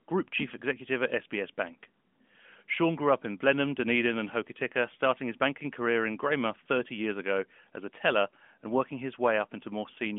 Group Chief Executive at SBS Bank. Sean grew up in Blenheim, Dunedin, and Hokitika, starting his banking career in Greymouth 30 years ago as a teller and working his way up into more senior